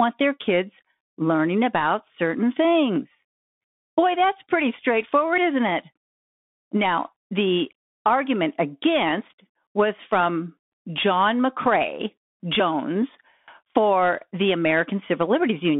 want their kids learning about certain things. Boy, that's pretty straightforward, isn't it? Now, the argument against was from John McCrae Jones for the American Civil Liberties